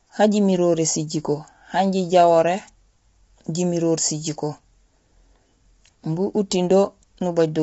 han jimiroré sijiko, han jijahoré, jimiroor sijiko imbi utiiŋ do nubay do